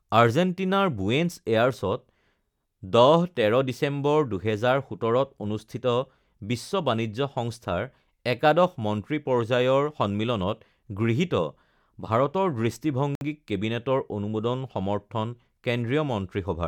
আৰ্জেণ্টিনাৰ বুয়েনছ এয়াৰছত ১০ ১৩ ডিচেম্বৰ, ২০১৭ত অনুষ্ঠিত বিশ্ব বাণিজ্য সংস্থাৰ একাদশ মন্ত্ৰী পৰ্যায়ৰ সন্মিলনত গৃহীত ভাৰতৰ দৃষ্টিভংগীক কেবিনেটৰ অনুমোদন সমৰ্থন কেন্দ্ৰীয় মন্ত্ৰিসভাৰ